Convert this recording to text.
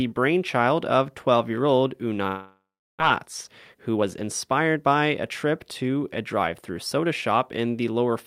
brainchild of 12 year old Unaya Slats, who was inspired by a trip to a drive through soda shop in the lower